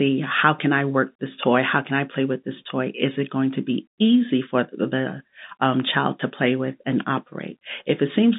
see how can I work this toy? How can I play with this toy? Is it going to be easy for the, the um, child to play with and operate. If it seems